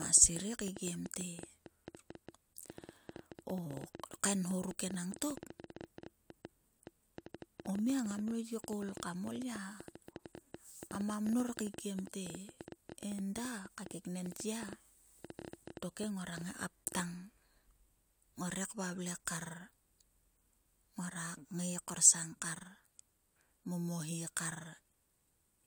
sirei keikiem te o kain nho ruk enangtok. O mia ngam lo gia koul kam ol gia. Ngama mnor kaekiem te enda ka keknen min tya tokhe ngora ngai ka ptang. Ngorek vavle kar, ngorak ngai korsang kar, momohi kar.